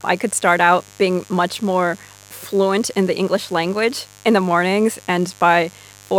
I could start out being much more fluent in the English language in the mornings, and by four